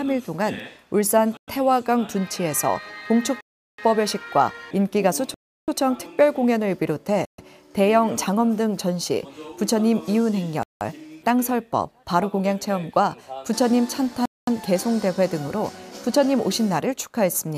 3일 동안 울산 태화강 둔치에서 봉축법회식과 인기가수 초청 특별공연을 비롯해 대형 장엄 등 전시, 부처님 이윤행렬, 땅설법, 바로공양체험과 부처님 찬탄 개송대회 등으로 부처님 오신 날을 축하했습니다.